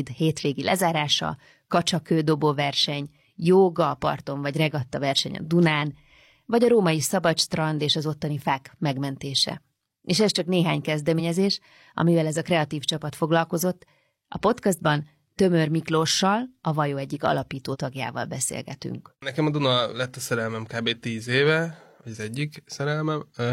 hétvégi lezárása, kacsakő verseny, jóga a parton vagy regatta verseny a Dunán, vagy a római szabad strand és az ottani fák megmentése. És ez csak néhány kezdeményezés, amivel ez a kreatív csapat foglalkozott. A podcastban Tömör Miklóssal, a Vajó egyik alapító tagjával beszélgetünk. Nekem a Duna lett a szerelmem kb. 10 éve, vagy az egyik szerelmem,